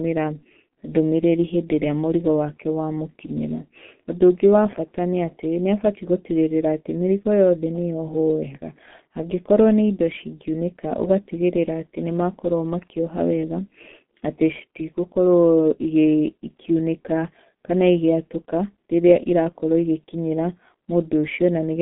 ndũmĩrĩri hĩndĩ ĩrĩa mũrigo wake wamũkinyĩra. ũndũ ũngĩ wa bata nĩ atĩ nĩ abatie gũtigĩrĩra atĩ mĩrigo yothe nĩ yohwo wega, angĩkorwo nĩ indo cingĩunĩka ũgatigĩrĩra atĩ nĩ makorwo makĩoha wega atĩ citigũkorwo ikĩunĩka kana igĩatũka rĩrĩa irakorwo igĩkinyĩra mũndũ ũcio na